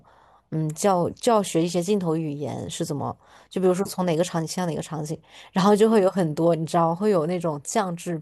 嗯教教学一些镜头语言是怎么，就比如说从哪个场景切到哪个场景，然后就会有很多你知道会有那种降智